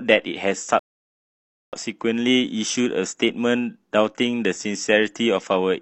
that it has subsequently issued a statement doubting the sincerity of our